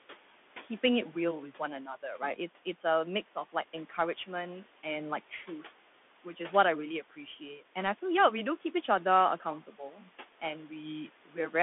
keeping it real with one another, right? It's it's a mix of like encouragement and like truth, which is what I really appreciate. And I feel yeah, we do keep each other accountable and we we're very